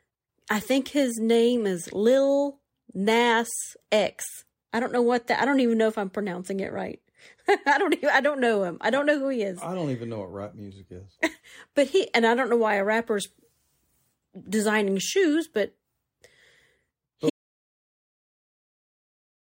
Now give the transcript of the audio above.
I think his name is Lil Nas X. I don't know what that I don't even know if I'm pronouncing it right. I don't even I don't know him. I don't know who he is. I don't even know what rap music is. but he and I don't know why a rapper's designing shoes, but he's